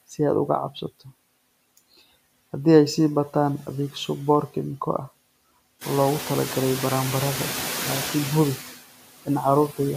si aad uga cabsato. Haddii ay sii bataan, adeegso boor kiimiko ah oo loogu talagalay baranbarada, laakiin hubi in carruurta iyo